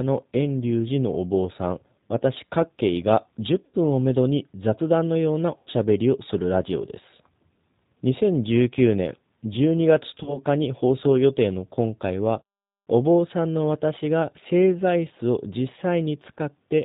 の遠流寺のお坊さん、私けいが10分をめどに雑談のようなしゃべりをするラジオです。2019年12月10日に放送予定の今回は、お坊さんの私が製材室を実際に使って